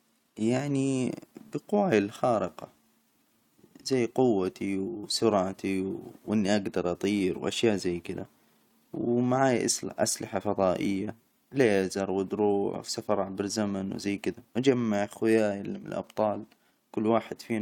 يعني بقوتي الخارقة. زي قوتي وسرعتي، وإني أجدر أطير، وأشياء زي كذا، ومعايا أس- أسلحة فضائية ليزر، ودروع، وسفر عبر زمن، وزي كده، نجمع أخوياي إللي من الأبطال، كل واحد فينا